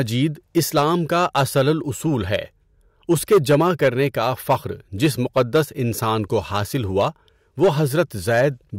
مجید اسلام کا اصل الاصول ہے، اس کے جمع کرنے کا فخر جس مقدس انسان کو حاصل ہوا وہ حضرت زید